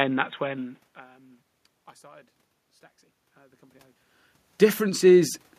then that's when um, I started Staxy, uh, the company I differences